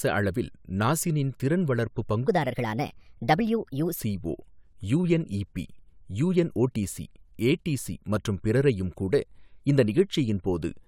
அளவில் நாசினின் திறன் வளர்ப்புப் பங்குதாரர்களான டபிள்யுசிஓ, யுஎன்இபி, யுஎன்ஓடிசி, ஏடிசி மற்றும் பிறரையும் கூட இந்த நிகழ்ச்சியின் போது